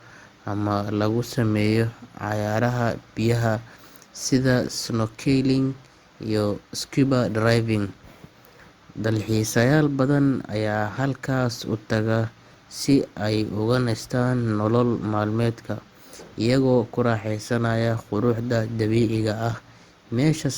ama lagu sameeyo cayaaraha biyaha sida snorkeling iyo scuba diving. Dalxiisayaal badan ayaa halkaas u taga si ay uga nastaan nolol maalmeedka, iyagoo ku raaxaysanaya quruxda dabiiciga ah. Meesha